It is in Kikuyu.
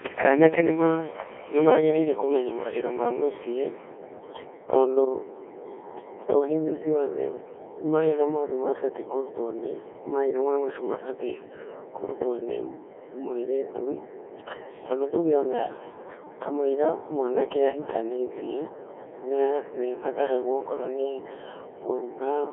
Anake nĩ ma magĩrĩire kũmenya mawĩra ma mũciĩ tondũ to hĩndĩ ciothe mawĩra mothe mabatie kũrũtwo nĩ mawĩra ma mũciĩ mabatie kũrũtwo nĩ mũirĩtũ. Tondũ tuge ona kamũira mwanake ahikanĩtie nĩ arĩbataragwo okorwo nĩ kũruga,